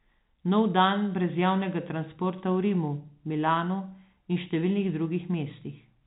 Nov dan brez javnega transporta v Rimu, Milanu in številnih drugih mestih.